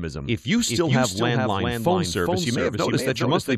optimism. If you still have landline phone service, you may have noticed that